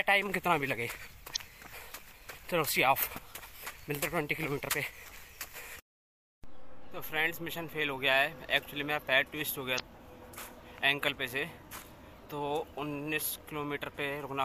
time कितना भी लगे चलो सी ऑफ मिलते ट्वेंटी किलोमीटर पे तो फ्रेंड्स मिशन फेल हो गया है एक्चुअली मेरा पैर ट्विस्ट हो गया था एंकल पे से तो 19 किलोमीटर पे रुकना